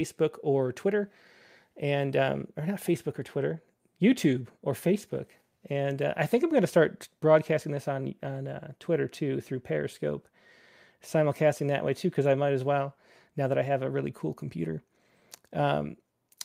Facebook or Twitter, and um, or not Facebook or Twitter, YouTube or Facebook. And uh, I think I'm going to start broadcasting this on on uh, Twitter too through Periscope, simulcasting that way too because I might as well now that I have a really cool computer. Um,